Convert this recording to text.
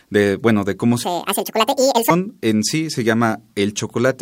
de, bueno, de cómo se hace el chocolate y el son en sí se llama el chocolate